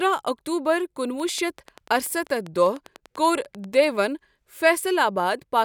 شُراہ اکتوبر کُنوُہ شیتھ ارستتھ دوہ کوٚر دیون فیصل آباد،